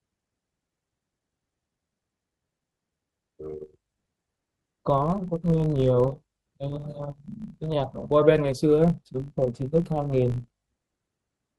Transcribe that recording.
Có, có nghe nhiều Ờ, cái nhạc của boy band ngày xưa ấy, chúng tôi chỉ thích hai nghìn